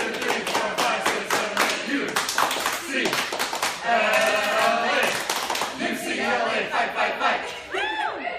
three, four, five, six, seven, eight. U C L A.